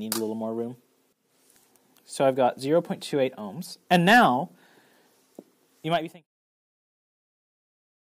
need a little more room. So I've got 0 0.28 ohms. And now, you might be thinking, okay, so do I need to find each one separately